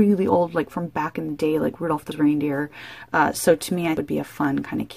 really old, like from back in the day, like Rudolph the Reindeer. Uh, so to me, I would be a fun kind of